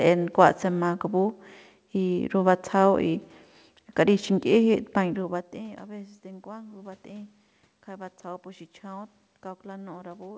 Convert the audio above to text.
l'en kua se ma kupu ya rapu batsajau y kari xin'ijit par rapu bat'ey abecés de nguang rapu bat'ey kjay batsajau pu xichajaut kauk lanu'u rapu